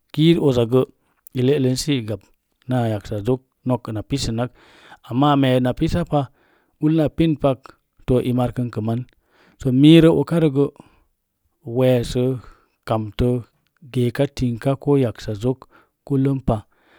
kiiz uza gə i le'len səl gab naa yaksazok nok una pisənak a meena pisapa ulla pinpaki markənkə man iirə okarə gə weesə kamta geeka tingka ko yaksazok kull um pa